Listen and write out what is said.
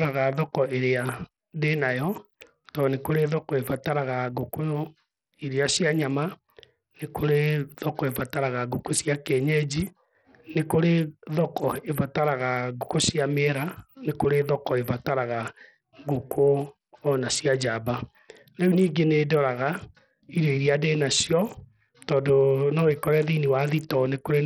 thoko ĩrĩa, ndĩnayo, tondũ nĩ kũrĩ thoko ĩbataraga ngũkũ, iria cia nyama, nĩ kũrĩ thoko ĩbataraga ngũkũ cia kienyenji, nĩ kũrĩ thoko ĩbataraga ngũkũ cia mĩera, nĩ kũrĩ thoko ĩbataraga ngũkũ ona cia njamba. Rĩu ningĩ nĩndoraga, irio iria ndĩnacio, tondũ no wĩkore thĩiniĩ wa thitoo nĩ kũrĩ